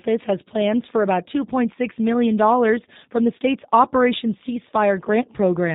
office has plans for about $2.6 million from the state's Operation Ceasefire grant program.